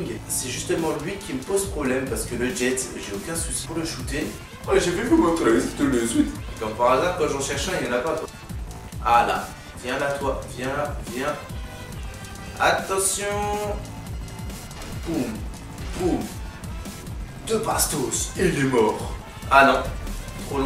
C'est justement lui qui me pose problème parce que le jet, j'ai aucun souci pour le shooter. Ouais, j'ai vu vous tout de suite. Comme par hasard, quand j'en cherche un, il n'y en a pas. Toi. Ah là, viens là toi, viens là, viens. Attention. Boum, boum. De bastos, il est mort. Ah non, trop long.